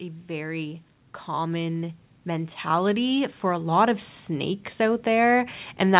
a very common mentality for a lot of snakes out there, and that is